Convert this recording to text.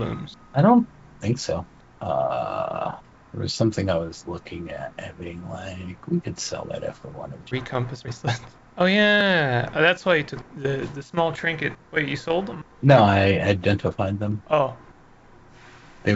heirlooms? I don't think so. Uh, there was something I was looking at and being like, we could sell that if we wanted to. Recompass bracelet. Oh yeah, that's why you took the the small trinket. Wait, you sold them? No, I identified them. Oh, they